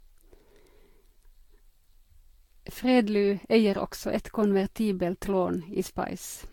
Fredly eier også et konvertibelt lån i SPICE.